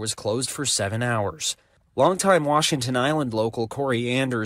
was closed for seven hours. Longtime Washington Island local Corey Anders